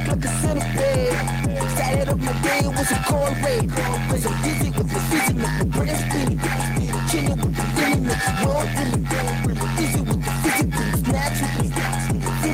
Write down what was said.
like a centipede. Started up my day with some corn raid. Cause I'm dizzy.